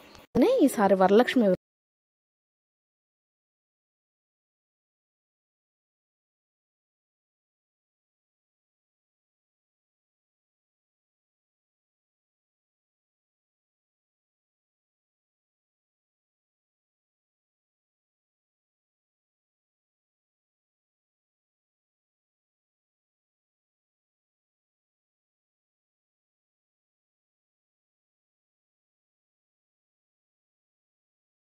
ఈసారి వరలక్ష్మి